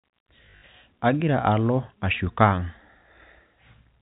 Agira alo ashuko aang'